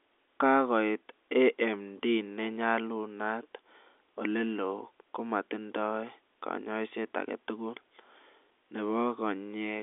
kokoit AMD ne nyalunat olelo komatindai kanyaiset age tugu nebo konyek